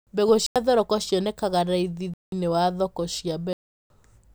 Mbegũ cia thoroko cionekanaga raithi thĩiniĩ wa thoko cia mbegũ.